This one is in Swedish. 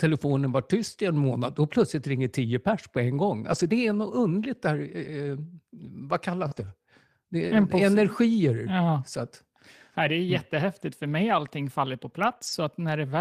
telefonen varit tyst i en månad, då plötsligt ringer tio pers på en gång. Alltså det är något underligt där, eh, vad kallas det? det energier. Så att, Nej, det är jättehäftigt. För mig allting faller på plats. Så att när det